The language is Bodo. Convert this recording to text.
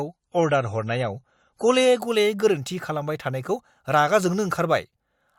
अर्डार हरनायाव गले-गले गोरोन्थि खालामबाय थानायखौ रागा जोंनो ओंखारबाय